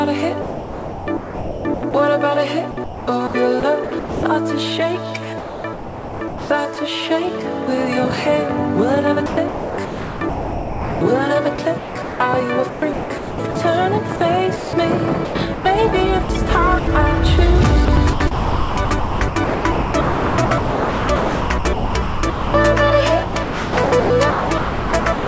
a hit? What about a hit of your love? Start to shake, start to shake with your head. Will it ever click?